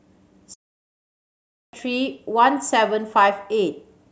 three one seven five eight